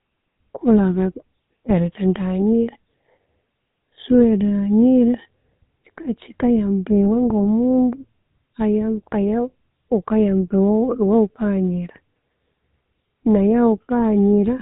kulaaba erithendighanyira. Soo erighanyira kikayamba iwe ngo'mundu aya aya ghukayamba ooo iwe ghukanyira, neyaghukaghanyira